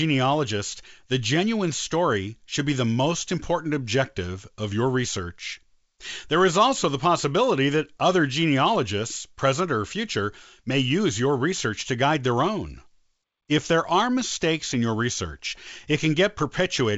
genealogist, the genuine story should be the most important objective of your research. There is also the possibility that other genealogists, present or future, may use your research to guide their own. If there are mistakes in your research, it can get perpetuated